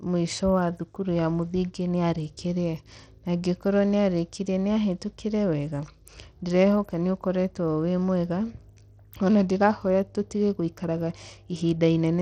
mũico wa thukuru ya mũthingi nĩ arĩkirie? Na angĩkorwo nĩ arĩkirie, nĩ ahetũkire wega? Ndĩrehoka nĩ ũkoretwo wĩ mwega, ona ndĩrahoya tũtige gũikaraga ihinda inene